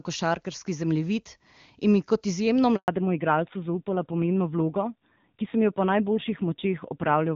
košarkarski zemljevid in mi kot izjemno mlademu igralcu zaupala pomembno vlogo, ki sem jo po najboljših močeh opravljal